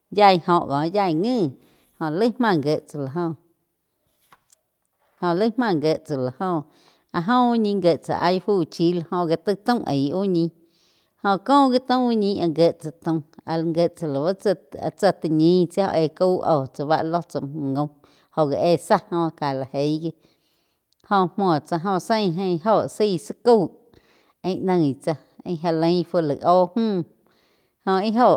Yaí óh có yaí ngui jo laig máh gíe tsá la joh. Jo laih máh gíe tsá la joh áh óh áh úh ñi gie tsá áh ih fu chí loh joh gá taig taum aig úh ñih jo kóh gi taum úh ñih áh gie tsá taum áh gie tsá lau tsá. Tsá ti ñih tsio éh caú óh chá ba ló tsá gaúm jóh éh záh go cá lá eig gi óh múo tsá jo zein áin óho zái zá caú íh noi tsáh íh já lain fu laíh óhh múh óh hi óho